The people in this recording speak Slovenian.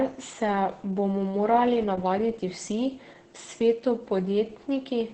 se bomo morali navaditi vsi, v svetu podjetniki